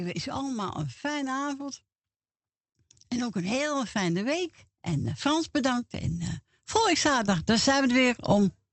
wens u allemaal een fijne avond. En ook een hele fijne week. En eh, Frans bedankt. En uh, volgende zaterdag, dan zijn we weer om